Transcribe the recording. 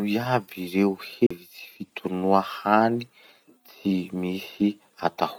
iaby ireo hevitsy fitonoa hany tsy misy atahora?